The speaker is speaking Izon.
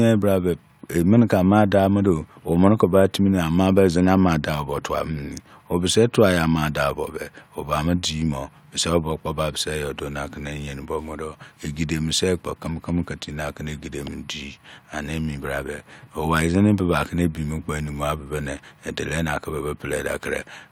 mien yi bra be, emini ki amaa daa mu do o. Khomini ki ba timi ne ama be, zini. Ama-daa-bo tua nomi. Bisi tau yi ama-daa-bo be, o ba mo dii mo, bisi o bo kpo ba bisi yo duo ni aki ni yerin buo mo do. Egede mini se kpo kimi-kimi ki timi ni aki egede mini dii yi. Ani emi bra be. O wai zini bibi akini i bimo kpo, i numughan bibi ne, i dolo i na ri bibii pele da kri